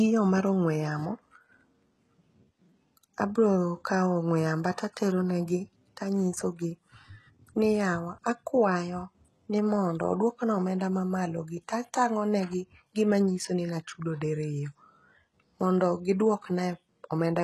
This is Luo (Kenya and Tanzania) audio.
gi yo mar ong'we yamo, abro kawo ong'we yamba tatero negi tanyisogi ni yawa, akwayo ni mondo odwokna omenda mamalogi tatang'o negi gimanyiso ni nachudo diriyo, mondo diwokna omenda